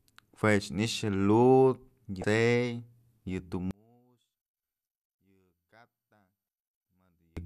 Juech ni'ixë yë lud, t'sëy, yë tu mu'ux, yë kata, mëdë yë